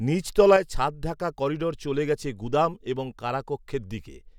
নিচতলায় ছাদঢাকা করিডোর চলে গেছে গুদাম এবং কারাকক্ষের দিকে